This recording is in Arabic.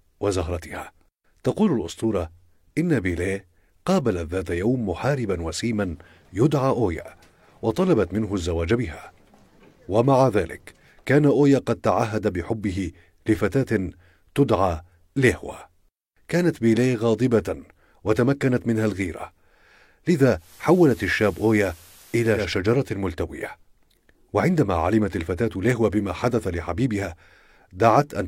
وزهرتها تقول الأسطورة إن بيليه قابلت ذات يوم محاربا وسيما يدعى أويا وطلبت منه الزواج بها ومع ذلك كان أويا قد تعهد بحبه لفتاة تدعى ليهوا كانت بيليه غاضبة وتمكنت منها الغيره لذا حولت الشاب أويا إلى شجرة ملتوية وعندما علمت الفتاة لهو بما حدث لحبيبها دعت أن